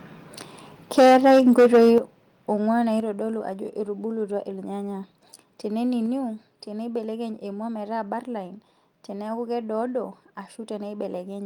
Keetae nkoitoi ong'uan naaitodolu Ajo etubulutua irnyanya; teneniniu, teneibekeny emwua metaa barlain, teneku kedoodo, ashuu teneibelekenya.